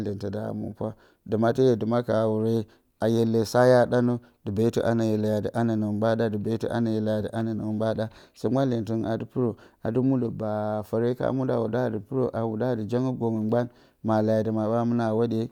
lyentɨ da hǝmɨnpwa. Dɨmate hye dɨma ka hawure, a hye lee sa hya ɗa nǝ, dɨ beetɨ anǝ hye leyo a dɨ anǝ nǝ hɨn ɓa ɗa. Dɨ beetɨ anǝ, hye leyo a dɨ anǝ nǝ hɨn ɓa ɗa. Sǝ mgban lyentɨngɨn a dɨ pɨrǝ a dɨ muɗǝ baa fǝre ka muɗǝ a wudǝ a dɨ pɨrǝ, a wudǝ a dɨ jengǝ gwongɨn mgban, ma leyo a dɨ ma ɓa mɨna a hwoɗye,